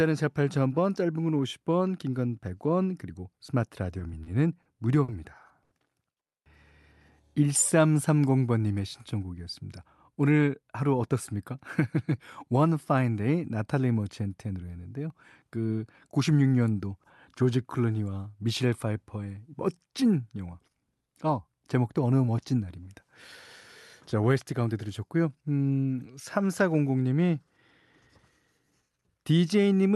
48,000번, 짧은 건5 0번긴 건 100원, 그리고 스마트 라디오 미니는 무료입니다. 1330번님의 신청곡이었습니다. 오늘 하루 어떻습니까? One Fine Day 나탈리 머첸테 노래였는데요. 그 96년도 조지 클루니와 미셸 파이퍼의 멋진 영화. 어, 제목도 어느 멋진 날입니다. 자, OST 가운데 들으셨고요. 음, 3400님이 DJ님은